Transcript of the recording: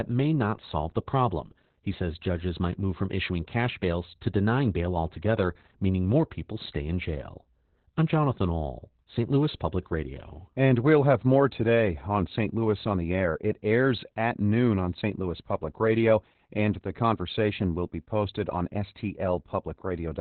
may not solve the problem. He says judges might move from issuing cash bails to denying bail altogether, meaning more people stay in jail. I'm Jonathan Ahl. St. Louis Public Radio. And we'll have more today on St. Louis on the Air. It airs at noon on St. Louis Public Radio, and the conversation will be posted on stlpublicradio.org